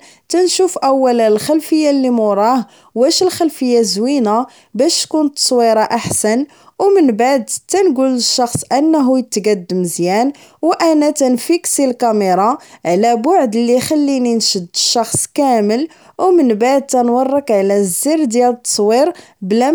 نشوف اولا الخلفية اللي وراه واش الخلفية زوينة باش تكون التصويرة احسن و من بعد تنكول للشخص انه يتكاد مزيان و انا تنفيكسي الكاميرة على بعد اللي يخليني نشد الشخص كامل ومن بعد تنورك على زر ديال التصوير بلا